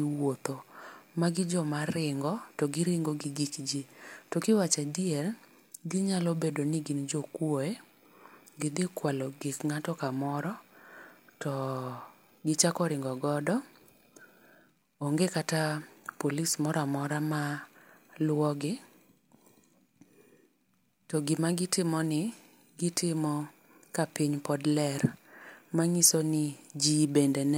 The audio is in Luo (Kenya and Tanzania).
wuotho. Magi joma ringo to gi ting'o gi gik ji. To ka iwacho adier gi nyalo bedo ni gin jo kuoe gi dhi kwalo gik ng'ato ka moro to gi chako ringo godo, onge kata polis moro amora ma luwo gi to gi ma gi timo ni gi timo ka piny pod ler ma ng'iso ni ji bende